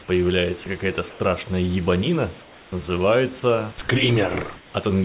появляется какая-то страшная ебанина, называется «скример». От